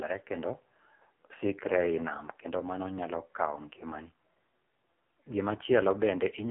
kendo osikre e yi nam kendo mano nyalo kawo ng'imani, gimachielo bende inyalo